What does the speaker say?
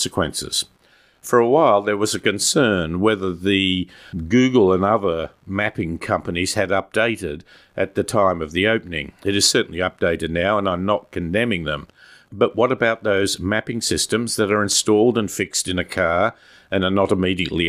consequences. For a while, there was a concern whether the Google and other mapping companies had updated at the time of the opening. It is certainly updated now, and I'm not condemning them. But what about those mapping systems that are installed and fixed in a car and are not immediately